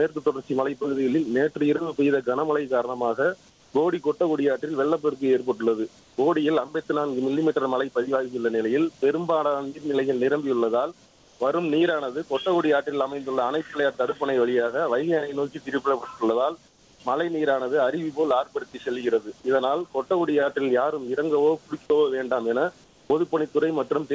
மேற்கு தொடர்ச்சி மலைப்பகுதிகளில் நேற்று இரவு பெய்த கனமழை காரணமாக போடி கொட்டகுடி ஆற்றில் வெள்ளப்பெருக்கு ஏற்பட்டுள்ளது போடியில் ஐம்பத்தி நான்கு மில்லிமீட்டர் மழை பதிவாகியுள்ள நிலையில் பெரும்பாலான நீர்நிலைகள் நிரம்பியுள்ளதால் வரும் நீரானது கொட்டகுடி ஆற்றில் அமைந்துள்ள அனைத்து நிலைய தடுப்பணை வழியாக வைகை அணை நோக்கி திருப்பிடப்பட்டுள்ளதால் மழை நீரானது அருவி போல் ஆர்ப்படுத்தி செல்கிறது இதனால் கொட்டகுடி ஆற்றில் யாரும் இறங்கவோ குளிக்கவோ வேண்டாம் என பொதுப்பணித்துறை மற்றும்